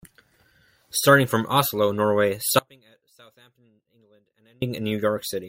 Starting from Oslo, Norway, stopping ending in New York City.